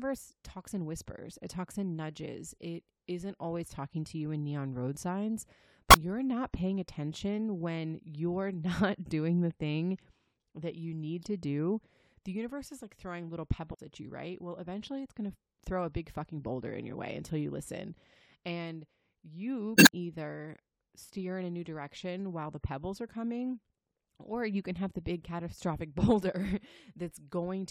universe talks in whispers, it talks in nudges, it isn't always talking to you in neon road signs. you're not paying attention, when you're not doing the thing that you need to do, the universe is like throwing little pebbles at you, right? Well, eventually it's going to throw a big fucking boulder in your way until you listen. And you either steer in a new direction while the pebbles are coming, or you can have the big catastrophic boulder that's going